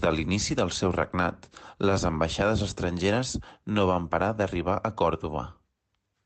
de l'inici del seu regnat, les ambaixades estrangeres no van parar d'arribar a Còrdova.